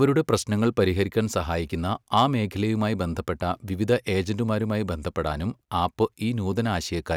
അവരുടെ പ്രശ്നങ്ങൾ പരിഹരിക്കാൻ സഹായിക്കുന്ന ആ മേഖലയുമായി ബന്ധപ്പെട്ട വിവിധ ഏജന്റുമാരുമായി ബന്ധപ്പെടാനും ആപ്പ് ഈ നൂതനാശയക്കാരെ